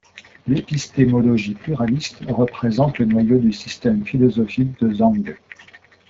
L'épistémologie pluraliste représente le noyau du système philosophique de Zhang.